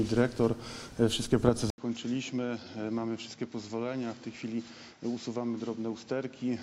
dyrektor. Wszystkie prace zakończyliśmy, mamy wszystkie pozwolenia. W tej chwili usuwamy drobne usterki.